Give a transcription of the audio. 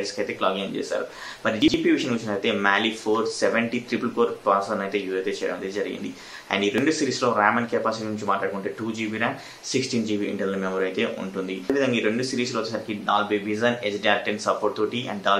కైడ్స్కి అయితే క్లాకింగ్ చేశారు మరి జీపీ విషయం వచ్చినైతే Mali four seventy triple core processor అయితే యూజ్ అయితే చేయడం అయితే జరిగింది అండ్ ఈ రెండు సిరీస్లో ర్యామ్ అండ్ కెపాసిటీ నుంచి మాట్లాడుకుంటే two GB RAM sixteen GB internal memory అయితే ఉంటుంది ఈ రెండు సిరీస్లో వచ్చేసరికి Dolby vision Dar ten support తోటి అండ్ డాల్బీ